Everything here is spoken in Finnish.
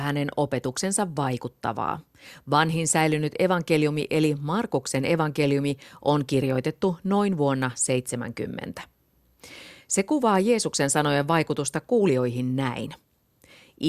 hänen opetuksensa vaikuttavaa. Vanhin säilynyt evankeliumi eli Markuksen evankeliumi on kirjoitettu noin vuonna 70. Se kuvaa Jeesuksen sanojen vaikutusta kuulijoihin näin.